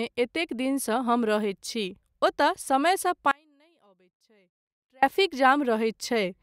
एतेक दिनसँ हम रहैत छी, ओतय समयसँ पानि ट्रैफिक जाम रहैत छै